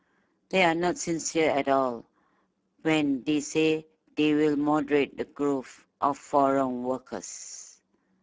they are not sincere at all when they say they will moderate the growth of foreign workers